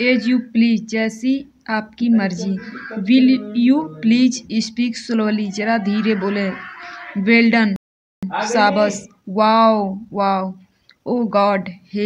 as you please जैसी आपकी मर्जी will you please speak slowly जरा धीरे बोले वेल्डन शाबस वाओ वाओ ओ गॉड हे